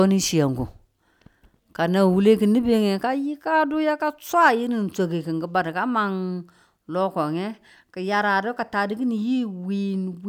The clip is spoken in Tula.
lonichi ngegu, ka nan wule ki̱nibi ye ka yikadu yaka swa yiri swagu kin ki̱badu ka ma loko nge ki̱ yara du ki̱ taradu ki̱nin yi wiin